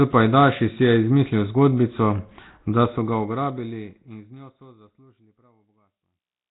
pajdaši si je izmislil zgodbico, da so ga ugrabili, in z njo so zaslužili pravo bogastvo.